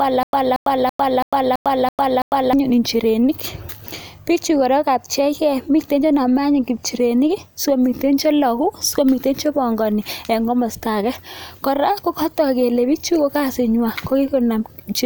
injirenik. Bichu kora kokapcheigei, mitten chenome anyun injirenik sikomii cheloguu, sikomiten chebongoni en komosto age .Kora kokotok kele bichu ko kasinywan ko kinome